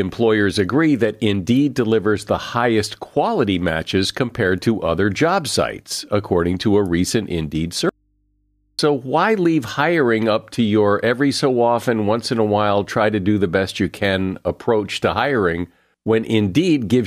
employers agree that Indeed delivers the highest quality matches compared to other job sites, according to a recent Indeed survey. So why leave hiring up to your every so often, once in a while, try to do the best you can approach to hiring when Indeed gives